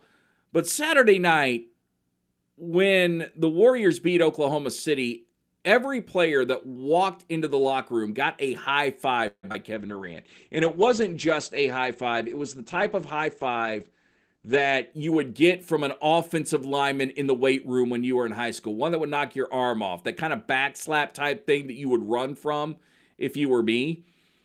but Saturday night when the Warriors beat Oklahoma City every player that walked into the locker room got a high five by Kevin Durant. And it wasn't just a high five, it was the type of high five that you would get from an offensive lineman in the weight room when you were in high school, one that would knock your arm off, that kind of backslap type thing that you would run from if you were me.